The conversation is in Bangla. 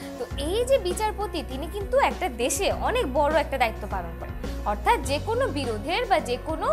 তো এই যে বিচারপতি তিনি কিন্তু একটা দেশে অনেক বড় একটা দায়িত্ব পালন করেন অর্থাৎ যে কোনো বিরোধের বা যে কোনো